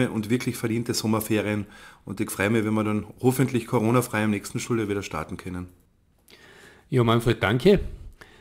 und wirklich verdiente Sommerferien. Und ich freue mich, wenn wir dann hoffentlich Corona-frei im nächsten Schuljahr wieder starten können. Ja, Manfred, danke.